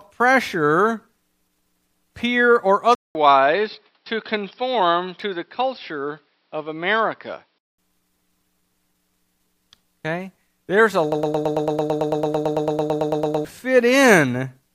pressure, peer or otherwise, to conform to the culture of America. Okay? There's a fit in